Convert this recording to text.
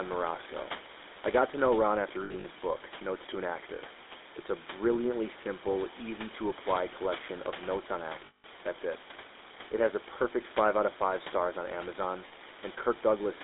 Marasco. I got to know Ron after reading his book, Notes to an Actor. It's a brilliantly simple, easy to apply collection of notes on acting. That's it. It has a perfect 5 out of 5 stars on Amazon and Kirk Douglas